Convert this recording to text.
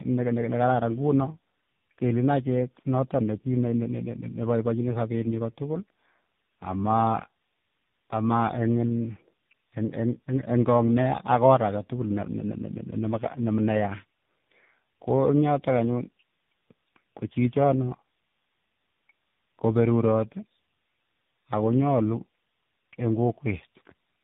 ne- nekararan kunoo keleen achek notok ne ki ne- ne- ne paipachini sapeet nyi ko tukul ama ama eng' in eng' eng' eng' koong' neya ak oor ake tukul ne- ne- ne- nemak neya, koing' yotok anyun, ko chii cho noo, ko peruroot ako nyolu eng' kokweet.